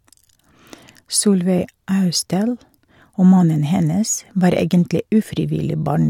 Solveig Austdal og mannen hennes var egentlig ufrivillig